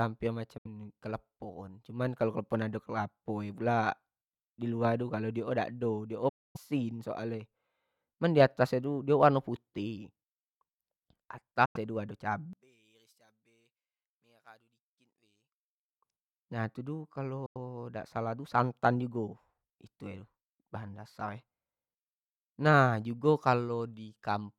hamper macam klepon, cuma kalo klepon ado kelapo nyo pulak, diluar tu kalo diok o dak ado, kalo diok o masin soal e, cuma di atas nyo tu dio warno putih, atas nyo tu ado cabe, iris cabe merah tu dikit bae, nah itu tu kalo dak salah tu santan jugo, itu bae bahan dasar nyo, nah jugo kalo di kampung